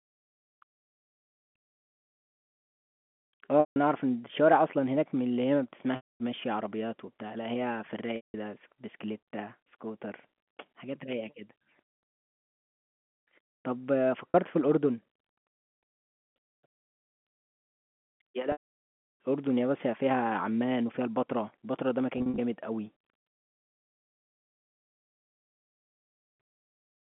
اه انا اعرف ان الشوارع اصلا هناك من اللي هي ما بتسمحش بمشي عربيات وبتاع لا هي في الرايق كده سك- بسكليتة سكوتر حاجات رايقه كده طب آه، فكرت في الاردن يا الاردن يا باشا فيها عمان وفيها البتراء البتراء ده مكان جامد قوي